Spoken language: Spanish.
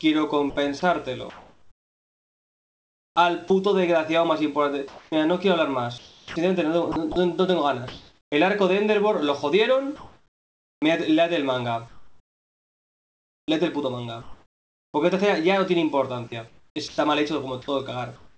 quiero compensártelo al puto desgraciado más importante. Mira, no quiero hablar más. Sinceramente, no, tengo ganas. El arco de Enderbor lo jodieron. Leate el manga. Leate el puto manga. Porque esta escena ya no tiene importancia. Está mal hecho como todo el cagar.